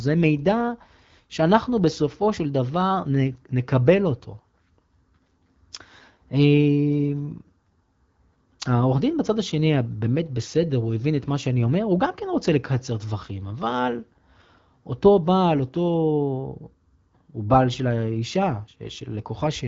זה מידע... שאנחנו בסופו של דבר נקבל אותו. אמ, העורך דין בצד השני היה באמת בסדר, הוא הבין את מה שאני אומר, הוא גם כן רוצה לקצר טווחים, אבל אותו בעל, אותו... הוא בעל של האישה, של לקוחה